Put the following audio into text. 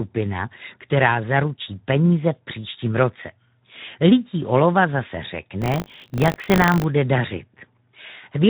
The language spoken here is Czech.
šupina, která zaručí peníze v příštím roce. Lítí olova zase řekne, jak se nám bude dařit.